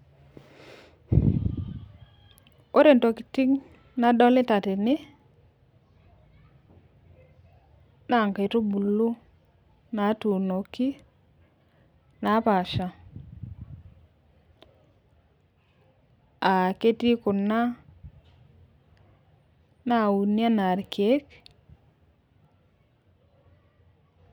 Ore ntokitin nadolita tene, naa nkaitubulu natuunoki, napaasha, aa ketii Kuna, nauni anaa irkeek,